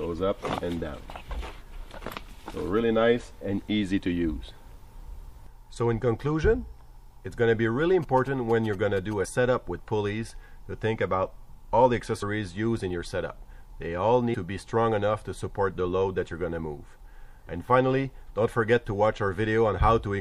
Goes up and down. So really nice and easy to use. So in conclusion, it's going to be really important when you're going to do a setup with pulleys to think about all the accessories used in your setup. They all need to be strong enough to support the load that you're going to move. And finally, don't forget to watch our video on how to